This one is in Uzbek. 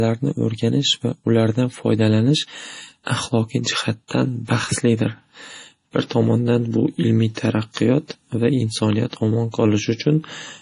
o'rganish va ulardan foydalanish ahloqiy jihatdan baxslidir. Bir tomondan bu ilmiy taraqqiyot va insoniyat omon qolishi uchun